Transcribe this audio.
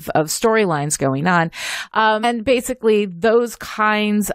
of storylines going on, um, and basically those kinds